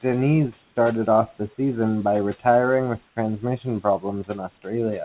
Diniz started off the season by retiring with transmission problems in Australia.